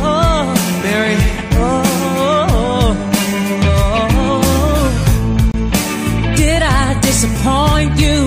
disappoint you